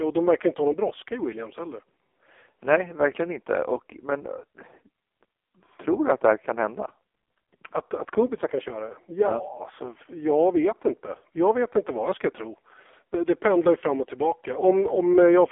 och de verkar inte ha någon brådska i Williams heller. Nej, verkligen inte. Och, men Tror du att det här kan hända? Att, att Kubica kan köra? Ja, ja. Alltså, jag vet inte. Jag vet inte vad jag ska tro. Det pendlar ju fram och tillbaka. Om, om jag har